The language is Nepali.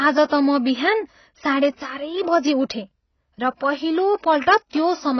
आज त म बिहान साढे चारै बजी उठेँ र पहिलोपल्ट त्यो